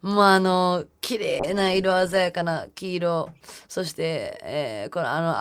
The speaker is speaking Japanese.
もうあの綺麗な色鮮やかな黄色そして、えー、このあの